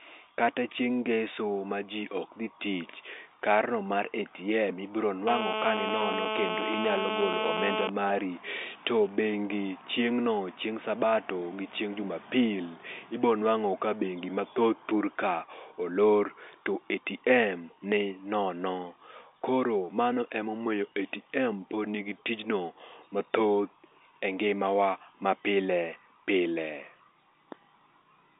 Kata chieng' ngeso maji ok dhi tich, kareno mar ATM ibiro nuang'o ka ninono kendo inyalo golo omenda mari. To bengi chieng' no chieng' sabato gi chieng' jumapil ibonuang'o ka bengi mathoth thur ka olor to ATM ni nono. Koro mano emomiyo ATM pod nigi tijno mathoth engimawa ma pile pile.